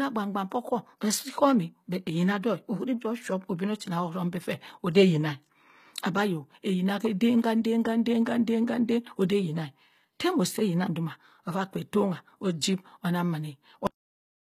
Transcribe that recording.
agban agban ho ohum ayin ah beh si ihum ayina doh ohuri bi koh shop obinna zah ibeh seh odey yina abah yoh eyna kah den kah den kah den kah den odey ayina tey moh si eyina duma ovah kwe tongha ojib onangha mahn eh